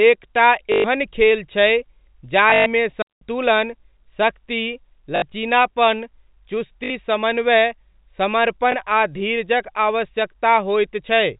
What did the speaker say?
एक टा एहन खेल छै जाहिमे सन्तुलन, शक्ति, लचीलापन, चुस्ती, समन्वय, समर्पण आ धीरजक आवश्यकता होइत छै।